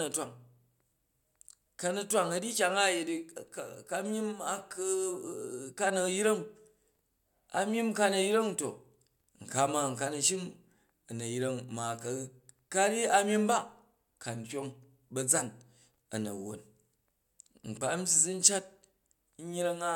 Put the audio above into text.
na̱ twang ku ka na̱ twang a̱ nyyi kyanga a yet ni ka myimm a̱ ka, na yreng, a myimm ka na̱ yreng to nka mang ka na̱ shim a na̱ yreng, ma ku ka ryyi a myimm ba to ka nu̱ tyang ba̱zan a na̱ wwon, nkpa n byyi zu n cat yrenmg a